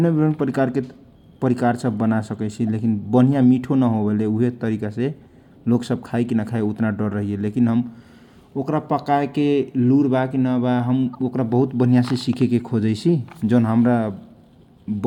विभिन प्रकार सब बना सकाइछी लेखिन बनिया मिठो नहोबले उहे तरिका से लोग सब खाई कि नखाई उतना डर रहईए लेखिन ओकरा पकाएके लुर बा की न बा ओकरा बहुत बनिया से सिखे के खोजाइ सी जौन हमर फयूचर